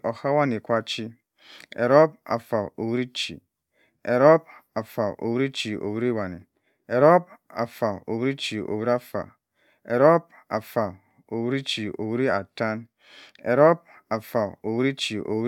okhabwani kwa chi erop afa owit chi erop afa owit chi owit afa erop afa owit chi owit attan erop afa owit chi owit